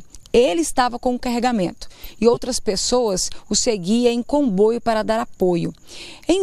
ele estava com o carregamento e outras pessoas o seguiam em comboio para dar apoio. Em